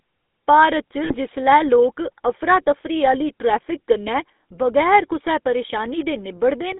भारत च जिसलै लोक अफरा तफरी आह्‌ली ट्रैफिक कन्नै बगैर कुसै परेशानी दे निब्बड़दे